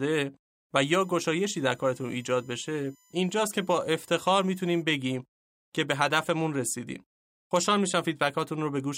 شده و یا گشایشی در کارتون ایجاد بشه اینجاست که با افتخار میتونیم بگیم که به هدفمون رسیدیم خوشحال میشم فیدبکاتون رو به گوشم